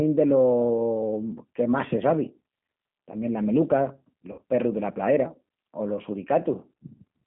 delos que más se sabi, tamién las melucas, los perrus dela plaera o los suricatus.